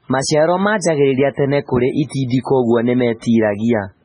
Maciaro manjagĩrĩria tene kũrĩ itindiĩ kwoguo nĩmetiragia